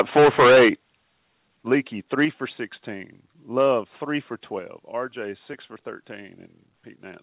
four for eight. Leaky three for sixteen. Love three for twelve. RJ six for thirteen, and Pete Nance